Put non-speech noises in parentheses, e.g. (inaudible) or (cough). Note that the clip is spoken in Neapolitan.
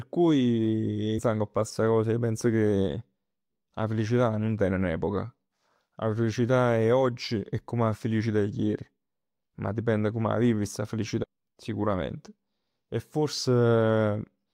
cui pensà ngopp 'a sta cos. (hesitation) Ij pens che 'a felicità nun tene n'epoca. 'A felicità 'e oggi è come 'a felicità 'e ieri. Ma dipende come 'a vivi sta felicità, sicuramente. E forse non